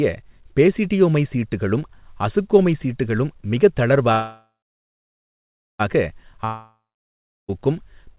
பேசிடியோமைசீட்டுகளும் அசுக்கோமைசீட்டுகளும் மிகத் தளர்வாக